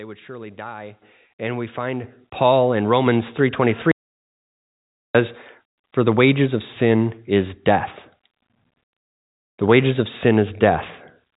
they would surely die, and we find Paul in Romans 3:23 says for the wages of sin is death. The wages of sin is death.